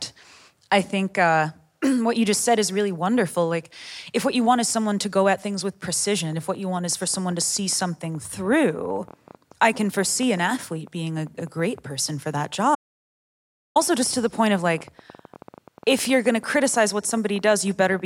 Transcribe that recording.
I think. Uh what you just said is really wonderful. Like, if what you want is someone to go at things with precision, if what you want is for someone to see something through, I can foresee an athlete being a, a great person for that job. also, just to the point of like, if you're going to criticize what somebody does, you better